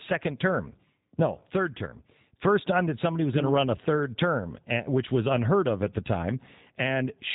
second term. No, third term. First time that somebody was going to mm. run a third term, which was unheard of at the time. And